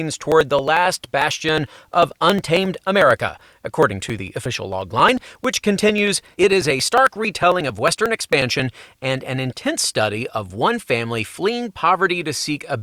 toward the last bastion of untamed America according to the official logline, which continues It is a stark retelling of Western expansion and an intense study of one family fleeing poverty to seek a